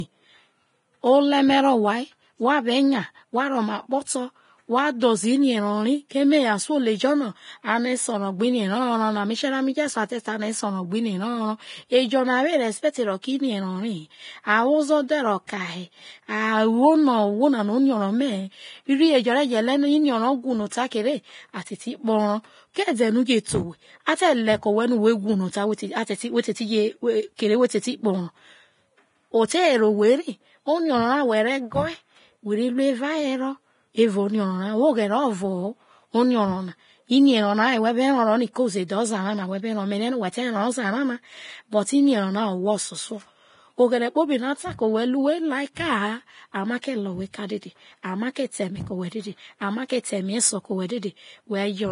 ole me ro owha wha be nya na wha reho omakpoto wha dhozo inirora keme asoite jo no ano esero gbe inirro ho orro na ame serami je su ile ano esorogbe inirro ho orro a wo ozodhe ro ka he rri ejo re je le no iniorro whu no re a te kporo o te were o were ere iniorro ra who re go we re rue evaware oghene kpobi no a ta ke owhe ru whe la eka ha omake la owhe eka dede a make ta eme eso ke owhe dede wha